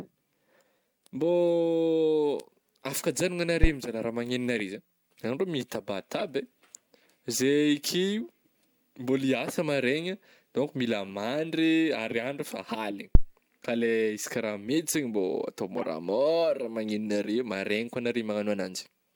mbô afaka ajagnona nare ma zalahy raha magneno nare zah, nare ma reh mitabataba eh, zey ikio mbola hiasa maraigna daonko mila mandry ary andro efa haligna, ka le izy ka raha mety zany mbô atao môramôra magneno nare, maraigna koa nare magnano anajy.